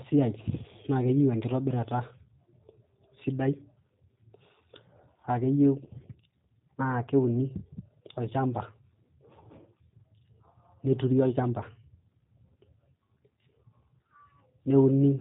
siai, naa keyou enkitobirata sidai, akeyiou naa keuni olchamba, neturi olchamba neuni